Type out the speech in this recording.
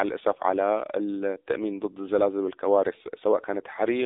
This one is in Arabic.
الاسف على التامين ضد الزلازل والكوارث سواء كانت حريق